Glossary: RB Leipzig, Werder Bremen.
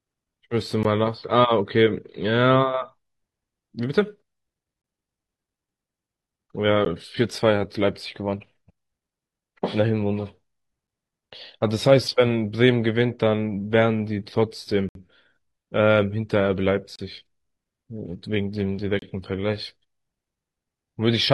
Ich müsste mal nach. Ah, okay. Ja. Wie bitte? Ja, 4-2 hat Leipzig gewonnen. In der Hinrunde. Ah, das heißt, wenn Bremen gewinnt, dann wären die trotzdem ähm, hinter RB Leipzig. Und Wegen dem direkten Vergleich. Würde ich